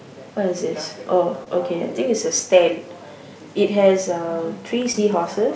what is this oh okay I think is a stand it has uh three seahorses